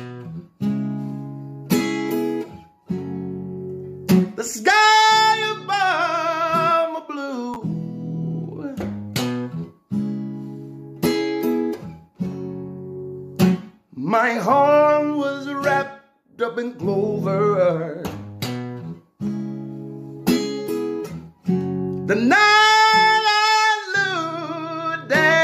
the sky above my blue. My horn was wrapped up in clover. The night.